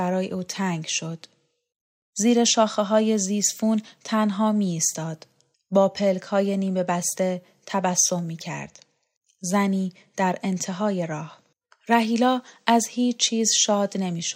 برای او تنگ شد. زیر شاخه های زیسفون تنها می استاد. با پلک های نیمه بسته تبسم می کرد. زنی در انتهای راه. رهیلا از هیچ چیز شاد